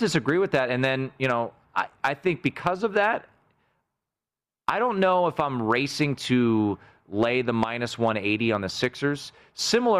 disagree with that. And then, you know, I, I think because of that, I don't know if I'm racing to lay the minus 180 on the Sixers. Similar,